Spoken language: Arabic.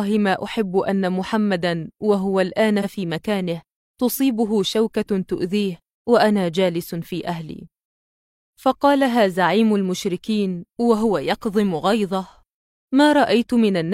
ما احب ان محمدا وهو الان في مكانه تصيبه شوكه تؤذيه وانا جالس في اهلي فقالها زعيم المشركين وهو يقضم غيظه ما رايت من